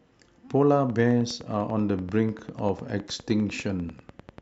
polar bears are on the brink of extinction